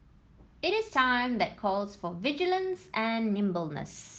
it is a time that calls for vigilance and nimbleness